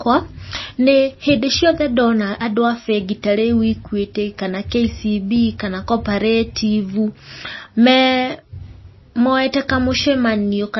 nĩ hĩndĩ ciothe ndona andũ a bengi ta rĩu Equity kana KCB, kana Cooperative, me moete kamũcemanio